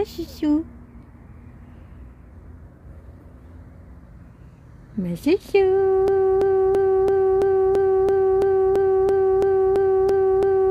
chouchou. Ma chouchou.